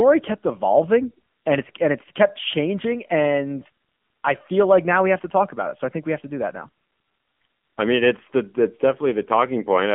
kept evolving and it's and it's kept changing. And I feel like now we have to talk about it. So I think we have to do that now. I mean, it's the it's definitely the talking point.